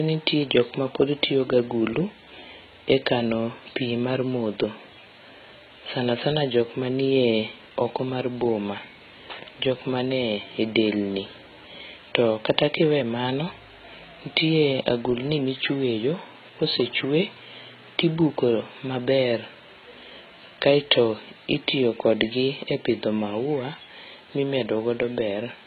ni ntie jokma pod tiyo gagulu e kano pi mar modho sana sana jokma nie oko mar boma jokma ne delni. Kata kiwe mano, ntie agulni ma ichweyo kosechwe tibuko maber kaeto itiyo kodgi e pidho maua mimedo godo ber